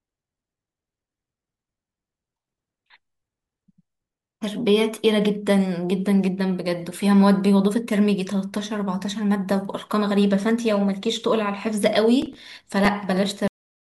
تربية تقيلة جدا جدا جدا بجد وفيها مواد بيوضوا في الترم يجي 13 14 مادة وأرقام غريبة فأنت لو مالكيش تقول على الحفظ قوي فلا بلاش